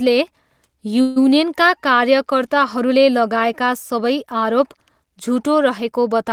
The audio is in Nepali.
युनियनका कार्यकर्ताहरूले लगाएका सबै आरोप झुटो रहेको